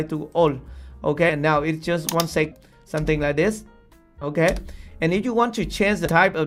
to all. Okay, and now it's just one second, something like this. Okay and if you want to change the type of